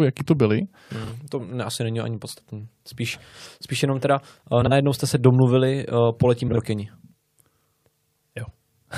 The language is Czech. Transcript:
jaký to byly. Hmm, to ne, asi není ani podstatný. Spíš, spíš jenom teda, uh, najednou jste se domluvili, uh, poletíme do Keni.